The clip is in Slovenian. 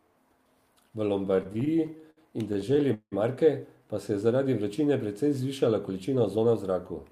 V Lombardiji in deželi Marke pa se je zaradi vročine precej zvišala količina ozona v zraku.